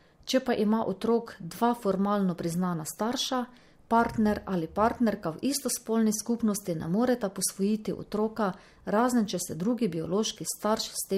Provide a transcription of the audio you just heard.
Če pa ima otrok dva formalno priznana starša, partner ali partnerka v istospolni skupnosti ne moreta posvojiti otroka, razen če se drugi biološki starš s